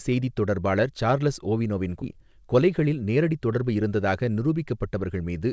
செய்தித் தொடர்பாளர் சார்லஸ் ஓவினோவின் கொலைகளில் நேரடி தொடர்பு இருந்ததாக நிரூபிக்கப்பட்டவர்கள் மீது